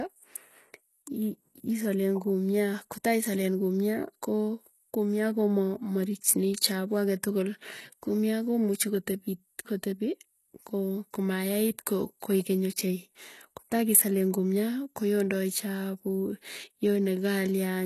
I isale kumia kotaisalenkumia, koo kumia komo marikchini chapuu aketukul komiiyo komuchi kotepi kotepi koo komayait koegeny ochei. Kotakisalen kumia koyondaa chapuuk yonee kaliangiik